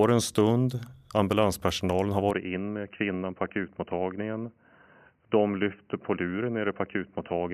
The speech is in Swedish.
det en stund. Ambulanspersonalen har varit in med kvinnan på akutmottagningen. De lyfter på luren nere på akutmottagningen